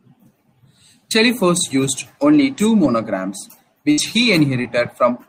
Telephos used only two monograms, which he inherited from